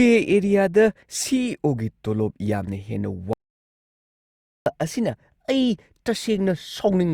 ꯑꯦꯔꯤꯌꯥꯗ C. E. O. ꯒꯤ ꯇꯣꯂꯣꯞ ꯌꯥꯝꯅ ꯍꯦꯟꯅ ꯑꯁꯤꯅ ꯑꯩ ꯇꯁꯦꯡꯅ ꯁꯥꯎꯅꯤꯡꯕ